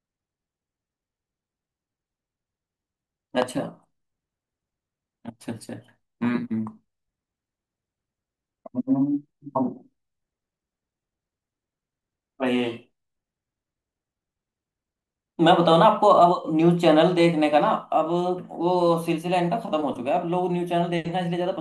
अच्छा अच्छा अच्छा हम्म हम्म, हम्म, ये मैं बताऊँ ना आपको अब न्यूज चैनल देखने का ना अब वो सिलसिला इनका खत्म हो चुका है अब लोग न्यूज चैनल देखना इसलिए ज्यादा